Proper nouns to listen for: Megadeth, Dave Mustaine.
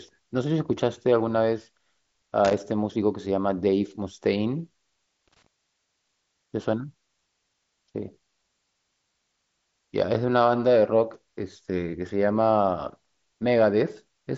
No sé si escuchaste alguna vez a este músico que se llama Dave Mustaine, ¿te suena? Sí. Ya, es de una banda de rock este, que se llama Megadeth. Es